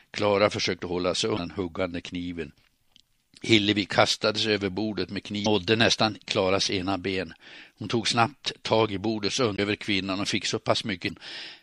Klara försökte hålla sig den huggande kniven. Hillevi kastade sig över bordet med kniven nådde nästan Klaras ena ben. Hon tog snabbt tag i bordets underrede över kvinnan och fick så pass mycket hon